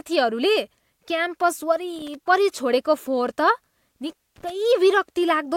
विद्यार्थीहरूले क्याम्पस वरिपरि छोडेको फोहोर त निकै विरक्तिलाग्दो